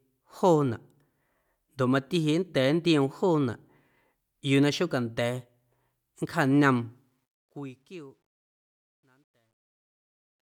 joonaꞌ ndoꞌ mati jeꞌ nnda̱a̱ nntioom joonaꞌ yuu na xocanda̱a̱ nncjaañoom cwii quiooꞌ na nnda̱a̱ nntseiꞌndaaꞌ